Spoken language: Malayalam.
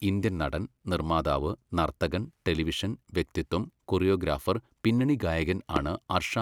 ഇന്ത്യൻ നടൻ, നിർമ്മാതാവ്, നർത്തകൻ, ടെലിവിഷൻ വ്യക്തിത്വം, കൊറിയോഗ്രാഫർ, പിന്നണി ഗായകൻ ആണ് അർഷാദ്